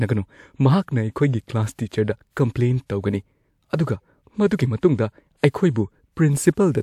ꯀꯔꯦꯝꯅꯒꯅꯨ꯫ ꯃꯍꯥꯛꯅ ꯑꯩꯈꯣꯏꯒꯤ ꯀ꯭ꯂꯥꯁ ꯇꯤꯆꯔꯗ ꯀꯝꯄ꯭ꯂꯦꯟ ꯇꯧꯒꯅꯤ ꯑꯗꯨꯒ ꯃꯗꯨꯒꯤ ꯃꯇꯨꯡꯗ ꯑꯩꯈꯣꯏꯕꯨ ꯄ꯭ꯔꯤꯟꯁꯤꯄꯥꯜꯗ